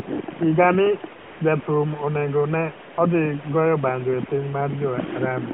Higa ni Jathum onego ne odhi goyo banjo e piny mar Jo Arabu